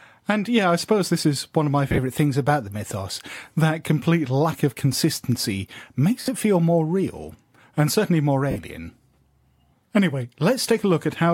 And yeah, I suppose this is one of my favourite things about the mythos. That complete lack of consistency makes it feel more real, and certainly more alien. Anyway, let's take a look at how